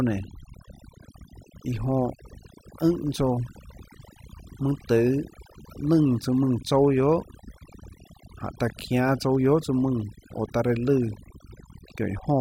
nénå iã jonã ùnhã tsouã mønâ tøhê lùnã tsøã mùnã tsouâ guiohàjáhå taã çiánâ tsouâ guiohà tsøã mùnã oå taã reã lùã çióhå